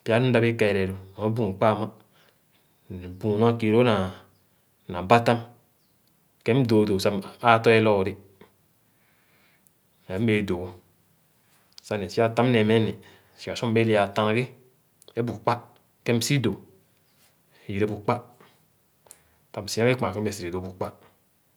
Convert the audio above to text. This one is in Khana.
Pya nu mda bẽẽ kẽẽrẽ lo, nɔ büün kpa ãmã ne büün nu ã kii lõõ na batam kẽ mdõõdò sah m-ãã tɔ ye lɔɔre ẽẽ mbẽẽ dõõ ã. Sah ne pya tam nẽẽ meh ne, siga sor mhẽẽ le ãã tán na ghe é bu kpa ké m̃ si dó yẽrẽbu kpa. Sah msi na ghe kpããn ké mbẽẽ sere dó bu kpa.